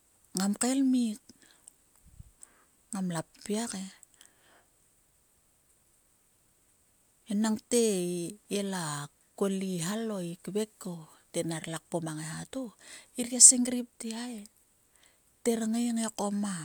ngam kael mit ngam la ppiak e. Enangte ila kol. hal o kveko te ner la kol a ngaiha to ngir gia senkrip te hai. Ther ngai ko